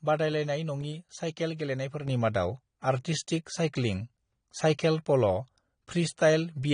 "बादायलायनाय नङि साइखेल गेलेनायफोरनि मादाव आरटिसटिक सायख्लिं, साइखेल पल', फ्रीस्टाइल